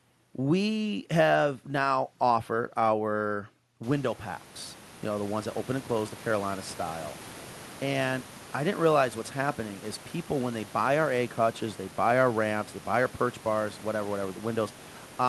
We have now offered our window packs, you know, the ones that open and close the Carolina style. And I didn't realize what's happening is people when they buy our egg hutches, they buy our ramps, they buy our perch bars, whatever, whatever the windows.